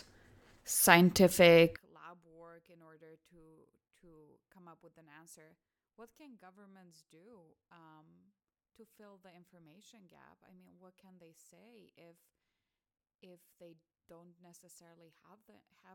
scientific lab work in order to to come up with an answer. What can governments do um, to fill the information gap? I mean, what can they say if if they don't necessarily have the have